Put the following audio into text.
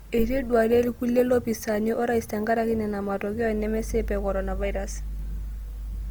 Eitu eduaare lkulie lopisaani orais tenkaraki nena matokei nemesipa e coronavirus